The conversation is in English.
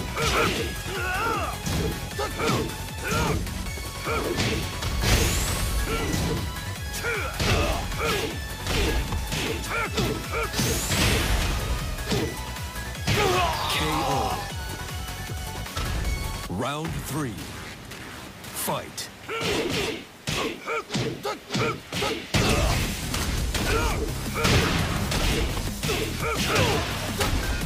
Round three. Fight.